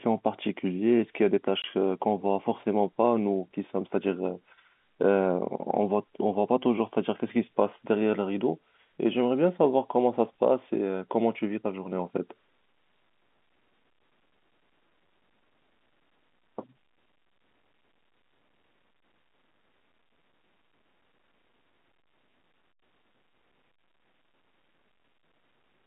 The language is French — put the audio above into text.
fait en particulier? Est-ce qu'il y a des tâches euh, qu'on voit forcément pas, nous qui sommes, c'est-à-dire, euh, euh, on voit, on voit pas toujours, c'est-à-dire qu'est-ce qui se passe derrière le rideau. Et j'aimerais bien savoir comment ça se passe et euh, comment tu vis ta journée en fait.